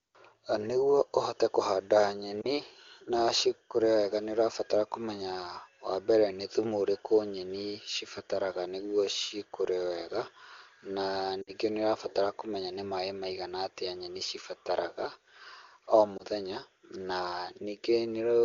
Nĩguo ũhote kũhanda nyeni na cikũre wega nĩ ũrabatara kũmenya, wa mbere nĩ thumu ũrĩkũ nyeni cibataraga nĩguo cikũre wega, na ningĩ nĩ ũrabatara kũmenya nĩ maĩ maigana atĩa nyeni cibataraga,o mũthenya, na ningĩ nĩ